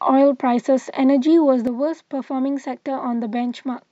oil prices energy was the worst performing sector on the benchmark